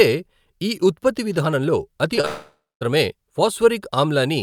ఈ ఉత్పత్తి విధానంలో అతి మాత్రమే ఫాస్పారిక్ ఆమ్లాన్ని